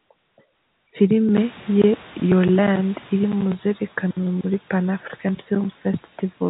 Filime ye ‘Your Land’ iri mu zerekanwe muri Pan African Film Festival.